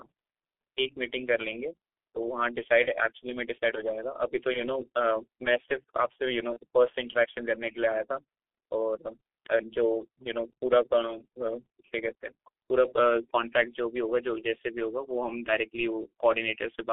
एक मीटिंग कर लेंगे तो वहाँ डिसाइड एक्चुअली में डिसाइड हो जाएगा अभी तो यू you नो मैं सिर्फ आपसे यू नो फर्स्ट इंटरेक्शन करने के लिए आया था और अ, जो यू you नो पूरा अ, अ, क्या कहते हैं पूरा कॉन्ट्रैक्ट जो भी होगा जो जैसे भी होगा वो हम डायरेक्टली वो कोऑर्डिनेटर से